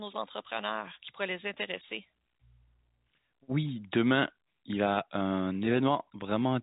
nos entrepreneurs qui pourraient les intéresser? Oui, demain, il y a un événement vraiment